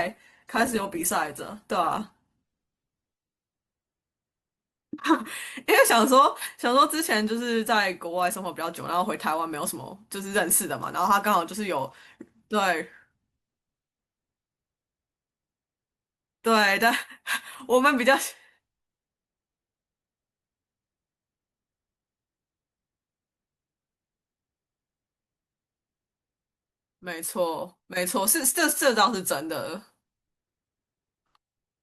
来开始有比赛着，对啊。因为想说，想说之前就是在国外生活比较久，然后回台湾没有什么就是认识的嘛，然后他刚好就是有对对，但 我们比较，没错没错，是这这倒是真的，